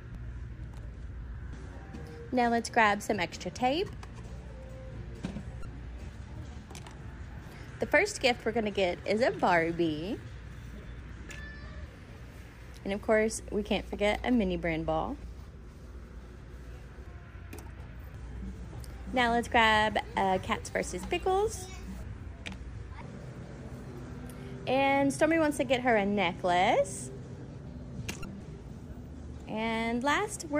Now let's grab some extra tape. The first gift we're going to get is a Barbie. And of course, we can't forget a mini brand ball. Now let's grab uh, Cats versus Pickles. And Stormy wants to get her a necklace. And last, we're